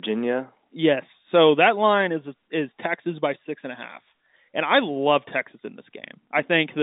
Virginia. Yes. So that line is is Texas by six and a half. And I love Texas in this game. I think